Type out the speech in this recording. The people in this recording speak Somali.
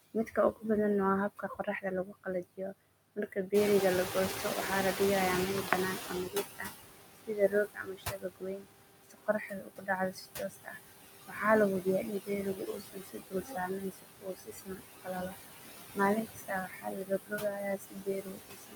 midka ugu badan waa habka qorraxda lagu qalajiyo. Marka berryga la goosto, waxaa la dhigayaa meel bannaan oo nadiif ah, sida roog ama shabag weyn, si qorraxdu ugu dhacdo si toos ah. Waxaa la hubiyaa in berrygu uusan is dul saarnayn si uu si siman u qalalo. Maalin kasta waxaa la rogrogayaa si berrygu uusan u